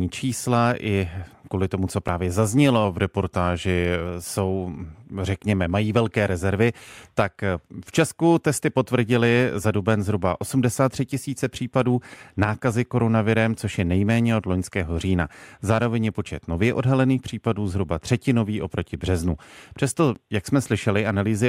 čísla i kvůli tomu, co právě zaznělo v reportáži, jsou, řekněme, mají velké rezervy, tak v Česku testy potvrdili za duben zhruba 83 tisíce případů nákazy koronavirem, což je nejméně od loňského října. Zároveň je počet nově odhalených případů zhruba třetinový oproti březnu. Přesto, jak jsme slyšeli, analýzy